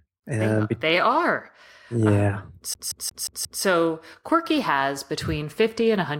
and they, they are yeah um, so quirky has between 50 and 100